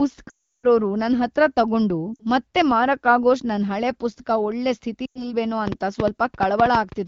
ಪುಸ್ತಕ ಮಾರೋರು ನನ್ಹತ್ರ ತಗೊಂಡು ಮತ್ತೆ ಮಾರಕ್ಕಾಗೋಷ್ಟು ನನ್‌ ಹಳೆ ಪುಸ್ತಕ ಒಳ್ಳೆ ಸ್ಥಿತಿಲಿಲ್ವೇನೋ ಅಂತ ಸ್ವಲ್ಪ ಕಳವಳ ಆಗ್ತಿದೆ.